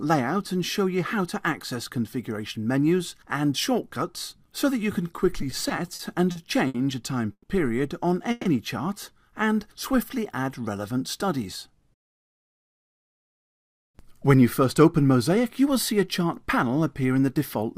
layout and show you how to access configuration menus and shortcuts so that you can quickly set and change a time period on any chart and swiftly add relevant studies. When you first open Mosaic, you will see a chart panel appear in the default